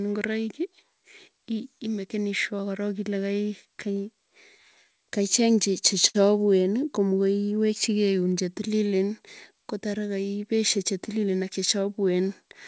ngoroiki, imakeni sure korok ile kai kaicheng che chechapueni. Ko mokoi iwekchikei iun che tililen, ko tara kai peshe chetililen ak che chapuen.